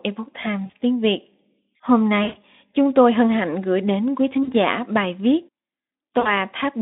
Epoch Times tiếng Việt. Hôm nay, chúng tôi hân hạnh gửi đến quý thính giả bài viết Tòa tháp